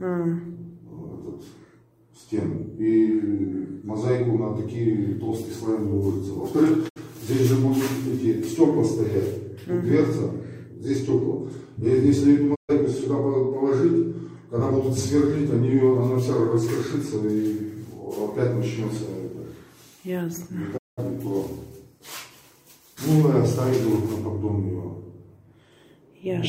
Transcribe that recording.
Mm. И мозаику на такие толстые слои ложится. Во-вторых, здесь же будут эти стекла стоять, mm. дверца, здесь стекла. И если эту мозаику сюда положить, когда будут сверлить, они, она вся раскрошится и опять начнется это. Ясно. Не не то. Ну, я оставили вот на потом ее.